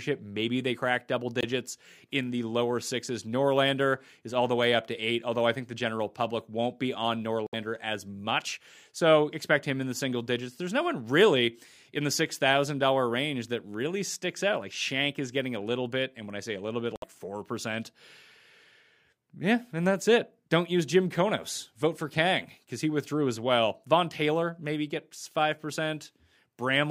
Maybe they crack double digits in the lower sixes. Norlander is all the way up to eight, although I think the general public won't be on Norlander as much. So expect him in the single digits. There's no one really in the $6,000 range that really sticks out. Like Shank is getting a little bit, and when I say a little bit, like 4%. Yeah, and that's it. Don't use Jim Konos. Vote for Kang because he withdrew as well. Vaughn Taylor maybe gets 5%. Bramlett